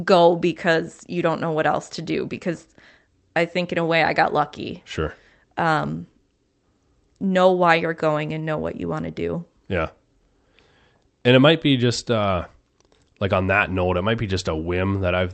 go because you don't know what else to do because I think in a way I got lucky. Sure. Um, know why you're going and know what you want to do. Yeah. And it might be just uh, like on that note, it might be just a whim that I've